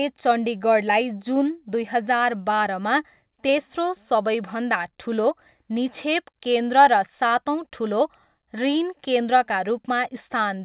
चण्डीगढलाई जुन दुई हजार बाह्रमा तेस्रो सबैभन्दा ठुलो निक्षेप केन्द्र र सातौँ ठुलो ऋण केन्द्रका रूपमा स्थान